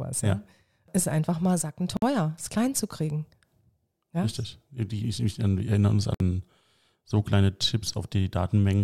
sowas? Ja. ja? ist einfach mal sackenteuer, es klein zu kriegen. Ja? Richtig. Die, ich, ich, wir erinnern uns an so kleine Chips auf die Datenmengen